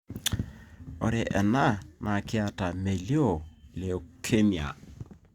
ore ena na kitaa melio leukemia.